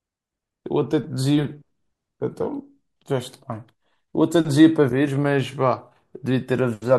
eu até te dizia. Então, já está bem. O outro dia para ver, mas vá, devia ter avisado